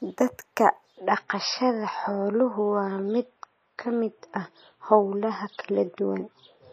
Dadka, dhaqashada xooluhu waa mid ka mid ah hawlaha kala duwan.